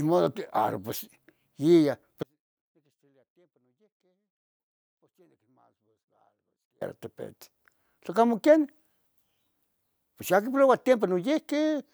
nimodo a pos yiyah siquiera tepitzin tlacamo quenin. Pox xa quipoloua tiempo noyihqui